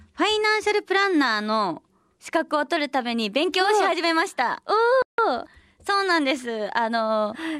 ファイナンシャルプランナーの資格を取るために勉強をし始めました。おおそうなんです。あの、